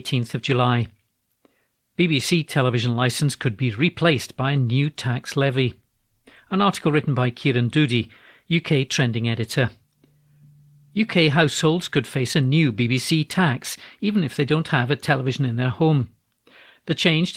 18th of July. BBC television licence could be replaced by a new tax levy. An article written by Kieran Doody, UK trending editor. UK households could face a new BBC tax, even if they don't have a television in their home. The change to